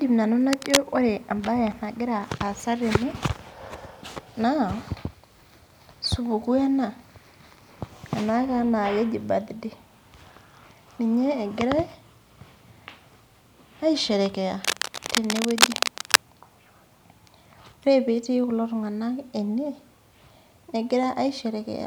nanu najo ore ebae nagira aasa tene, naa, supukuu ena, ena taa nakeji birthday. Ninye egirai, aisherekea, tenewueji. Ore petii kulo tung'anak ene, egira aisherekea